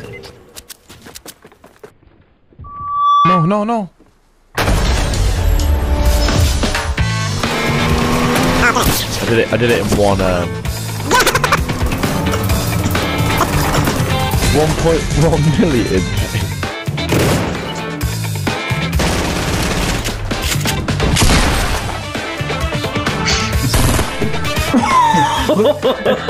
No, no, no. I did it. I did it in one. Um, one point one million. お